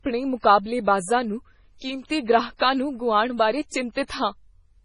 ਆਪਣੇ ਮੁਕਾਬਲੇਬਾਜ਼ਾਂ ਨੂੰ ਕੀਮਤੀ ਗ੍ਰਾਹਕਾਂ ਨੂੰ ਗੁਆਉਣ ਬਾਰੇ ਚਿੰਤਤ ਹਾਂ।